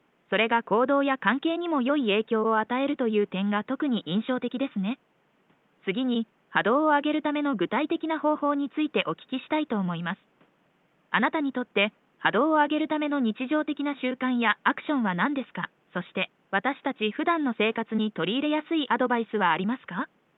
それが行動や関係にも良い影響を与えるという点が特に印象的ですね。次に、波動を上げるための具体的な方法についてお聞きしたいと思います。あなたにとって波動を上げるための日常的な習慣やアクションは何ですかそして私たち普段の生活に取り入れやすいアドバイスはありますか